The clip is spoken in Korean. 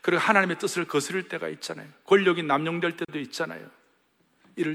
그리고 하나님의 뜻을 거스를 때가 있잖아요. 권력이 남용될 때도 있잖아요. 이럴